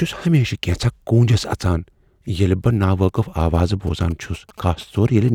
چھس ہمیشہٕ كینژھا كوٗنجس اژان ییلہ بہٕ ناوٲقف آوازٕ بوزان چھس، خاص طور ییلِہ